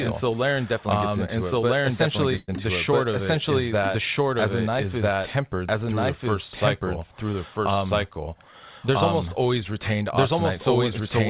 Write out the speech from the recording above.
Steel? Um, and so Larrin definitely gets into it. But essentially, the short of it is that as a knife is tempered through the first cycle, um, there's almost always retained austenite. So when, so